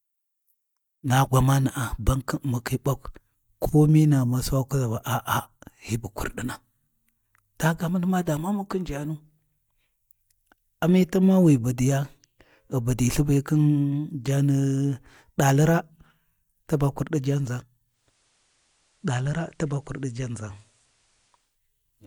Na gwamana’a bankhin U’maki ɓak, komi naghuma sai wa kuʒa a’a hyi bu kurɗina, daa ga mani ma damamu khin jaanu, Amitan ma wighi badiya, ghi badiyi lthi be khin jaani ɗaali raa, taba kurɗi jaanʒa, ɗaali raa ‘taba kurdi jaanʒa.